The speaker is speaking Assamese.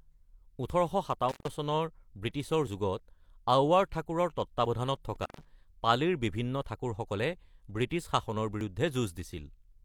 ১৮৫৭ চনৰ ব্ৰিটিছৰ যুগত, আউৱাৰ ঠাকুৰৰ তত্ত্বাৱধানত থকা পালিৰ বিভিন্ন ঠাকুৰসকলে ব্ৰিটিছ শাসনৰ বিৰুদ্ধে যুঁজ দিছিল।